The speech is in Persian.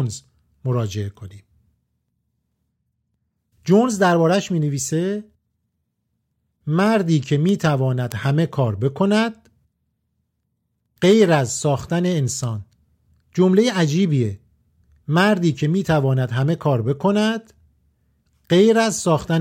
مراجعه کنیم جونز دربارش می نویسه مردی که می همه کار بکند غیر از ساختن انسان جمله عجیبیه مردی که می همه کار بکند غیر از ساختن